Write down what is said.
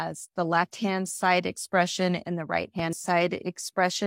the left hand side expression and the right hand side expression?